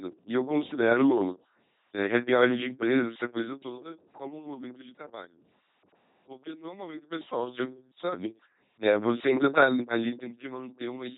e eu considero. é, happy hour de empresa, essa coisa toda, como um momento de trabalho. Porque não é um momento pessoal seu, sabe? É, você ainda tá ali tendo que manter uma